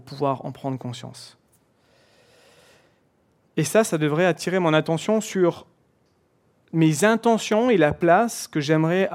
pouvoir en prendre conscience. Et ça, ça devrait attirer mon attention sur mes intentions et la place que j'aimerais